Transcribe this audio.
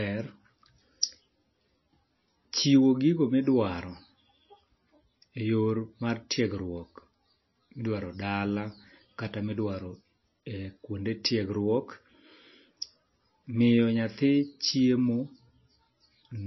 chiwo gigo midwaro e yor mar tiegruok , midwaro dala kata midwaro kuonde tiegruok , miyo nyathi chiemo,